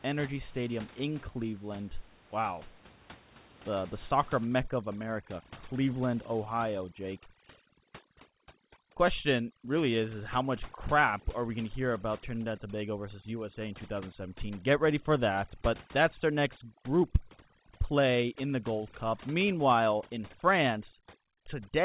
Energy Stadium in Cleveland. Wow. The, the soccer mecca of America, Cleveland, Ohio, Jake. Question really is, is how much crap are we going to hear about Trinidad and Tobago versus USA in 2017? Get ready for that, but that's their next group play in the Gold Cup. Meanwhile, in France, today,